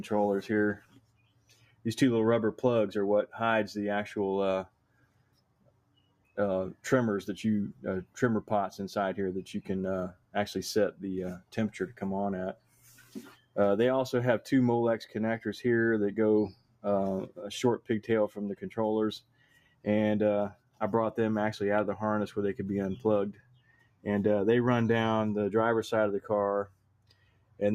controllers here. These two little rubber plugs are what hides the actual uh, uh, trimmers that you, uh, trimmer pots inside here that you can uh, actually set the uh, temperature to come on at. Uh, they also have two Molex connectors here that go a short pigtail from the controllers and I brought them actually out of the harness where they could be unplugged. And uh, they run down the driver's side of the car and